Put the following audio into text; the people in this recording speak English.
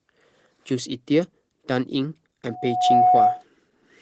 Jules Itier Dan Ying and Peh Chin Hua